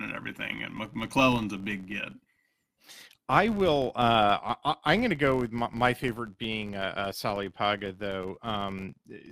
and everything and McClellan's a big get I will. Uh, I, am going to go with my, my favorite being uh, uh, Saleapaga, though, um,